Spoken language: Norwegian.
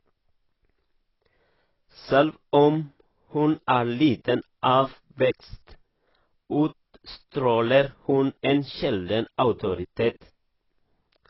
Selv om hun er liten av vekst, utstråler hun en sjelden autoritet.